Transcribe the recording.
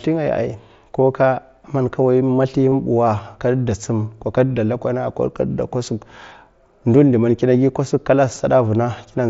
ko ka man kawai mazli en ɓwa ka ɗida sum, ka didga kwosk nduw diman kina gi kwosƙ kala stad avina